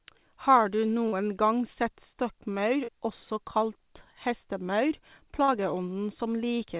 Har du noen gang sett stokkmaur, også kalt hestemaur, plageånden som liker